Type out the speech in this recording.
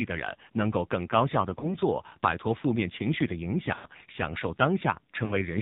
的人，能够更高效的工作，摆脱负面情绪的影响，享受当下，成人